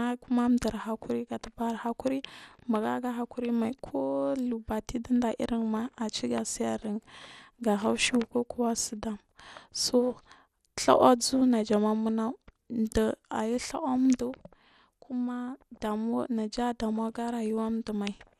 kira ɗuur hekuri ke tamar hakuri maga ga hakurimai ku tuu baɗty ɗida irinma asarun ga heush ikukkuwa sudam so ɗhawa suna jama mungu duu ayi ɗhawa vuuh kuma ɗamuma naja ɗamu aga rayuwar ɗumai